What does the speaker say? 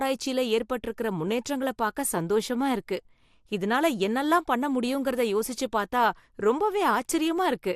ஆராய்ச்சியில ஏற்பட்டிருக்கிற முன்னேற்றங்களை பார்க்க சந்தோஷமா இருக்கு. இதனால என்னால்லாம் பண்ண முடியுங்கறத யோசிச்சு பாத்தா ரொம்பவே ஆச்சரியமா இருக்கு.